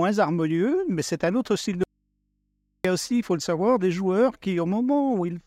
harmonieux, mais c'est un autre style de a aussi, il faut le savoir, des joueurs qui, au moment où ils